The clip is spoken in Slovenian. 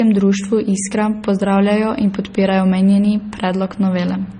društvu Iskra pozdravljajo in podpirajo omenjeni predlog novele.